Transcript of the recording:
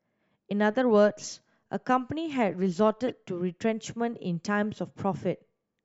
in other words a company had resorted to retrenchment in times of profit